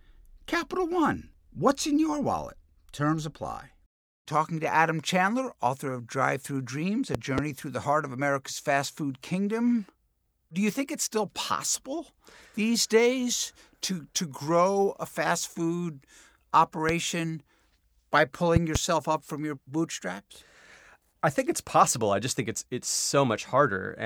Capital One, what's in your wallet? Terms apply talking to Adam Chandler, author of Drive Through Dreams, A Journey Through the Heart of America's Fast Food Kingdom. Do you think it's still possible these days to, to grow a fast food operation by pulling yourself up from your bootstraps? I think it's possible. I just think it's it's so much harder.